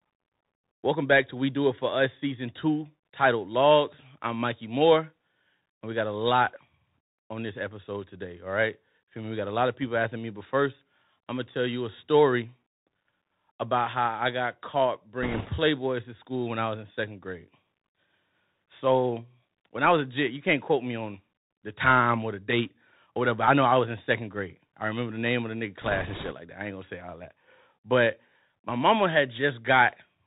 Welcome back to We Do It For Us Season 2, titled Logs. I'm Mikey Moore, and we got a lot on this episode today, all right? Feel me? We got a lot of people asking me, but first, I'm going to tell you a story about how I got caught bringing Playboys to school when I was in second grade. So, when I was a JIT, you can't quote me on the time or the date or whatever. I know I was in second grade. I remember the name of the nigga class and shit like that. I ain't going to say all that. But my mama had just got